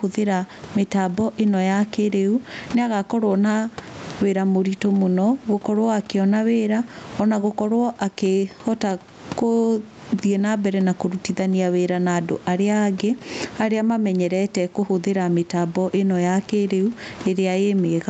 kũhũthĩra mĩtambo ĩno ya kĩrĩu, nĩ agakorwo na wĩra mũritũ mũno gũkorwo akĩona wĩra, ona gũkorwo akĩhota gũthiĩ na mbere na kũrutithania wĩra na andũ arĩa angĩ, arĩ mamenyerete kũhũthĩra mĩtambo ĩno ya kĩrĩu ĩrĩa ĩ mĩega